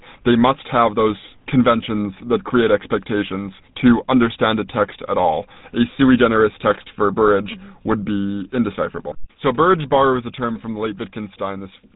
they must have those conventions that create expectations to understand a text at all. A sui generis text for Burridge would be indecipherable. So Burridge borrows a term from the late Wittgenstein, this,